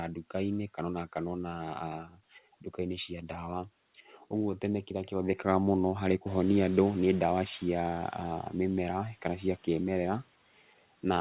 nduka-inĩ, kana ona, kana ona nduka-inĩ cia dawa, ũguo tene kĩrĩa kĩonekaga mũno harĩ kũhonia andũ, nĩ ndawa cia mĩmera, kana cia kĩmerera na